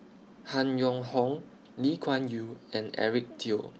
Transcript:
Han Yong Hong Lee Kuan Yew and Eric Teo